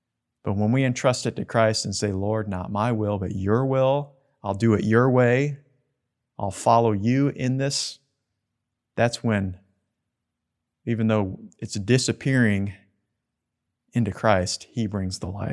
But when we entrust it to Christ and say, Lord, not my will, but your will, I'll do it your way, I'll follow you in this, that's when, even though it's disappearing into Christ, he brings the life.